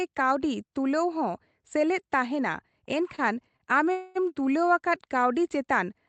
ᱨᱮ ᱠᱟᱹᱣᱰᱤ ᱛᱩᱞᱟᱹᱣ ᱦᱚᱸ ᱥᱮᱞᱮᱫ ᱛᱟᱦᱮᱱᱟ, ᱮᱱᱠᱷᱟᱱ ᱟᱢᱮᱢ ᱛᱩᱞᱟᱹᱣ ᱟᱠᱟᱫ ᱠᱟᱹᱣᱰᱤ ᱪᱮᱛᱟᱱ